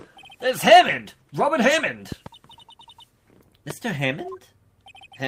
There's Hammond. Robert Hammond. Mr. Hammond?